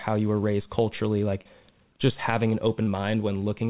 how you were raised culturally like just having an open mind when looking